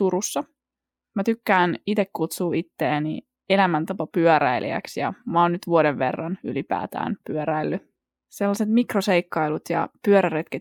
Turussa Mä tykkään itse kutsua itteeni elämäntapa pyöräilijäksi ja mä oon nyt vuoden verran ylipäätään pyöräillyt. Sellaiset mikroseikkailut ja pyöräretket